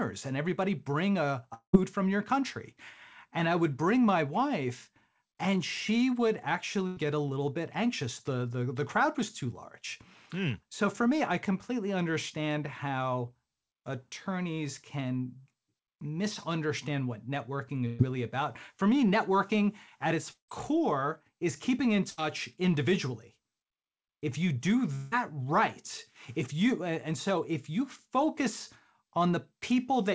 dinners and everybody bring a, a food from your country. And I would bring my wife and she would actually get a little bit anxious. The the, the crowd was too large. Mm. So for me, I completely understand how attorneys can misunderstand what networking is really about. For me, networking at its core is keeping in touch individually. If you do that right, if you, and so if you focus on the people that